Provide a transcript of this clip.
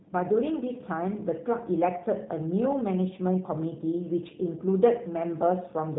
but during this time the club elected a new management committee which included members from